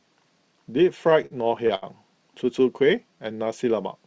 Deep Fried Ngoh Hiang Tutu Kueh and Nasi Lemak